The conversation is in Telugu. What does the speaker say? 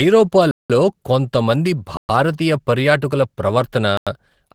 ఐరోపాలో కొంతమంది భారతీయ పర్యాటకుల ప్రవర్తన